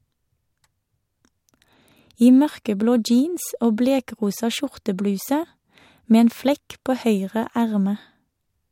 I mørkeblå jeans og blekrosa skjortebluse , med en flekk på høyre erme.